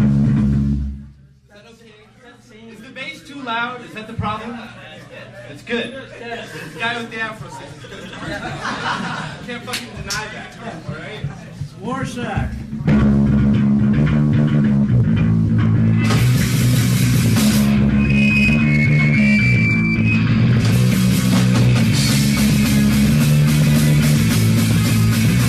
loud? Is that the problem? It's good. The guy with the afro says it's good. Can't fucking deny that, right? Warshak.